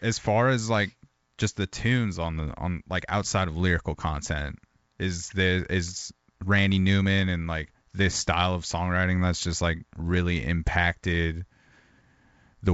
As far as like just the tunes on the on like outside of lyrical content, is there is Randy Newman and like this style of songwriting that's just like really impacted the